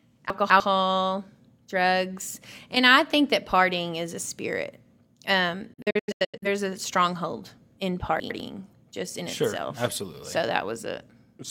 alcohol, drugs. And I think that partying is a spirit. Um, there's a there's a stronghold in partying just in sure, itself. Absolutely. So that was it.